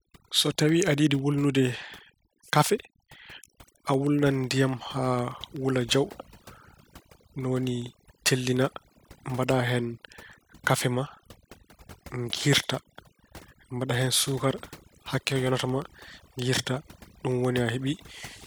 So tawi aɗa yiɗi wulnude kafe, a wulnan ndiyam haa wula jaw. Ni woni tellinaa, mbaɗaa hen kafe ma, ngiirta, mbaɗaa hen suukara hakke ko yonata ma, ngiirta. Ɗum woni a heɓii